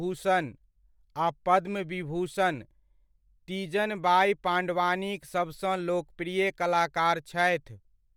आ पद्मविभूषण तीजन बाइ पाण्डवानीक सभसँ लोकप्रिय कलाकार छथि।